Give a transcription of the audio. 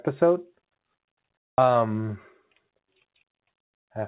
episode, um,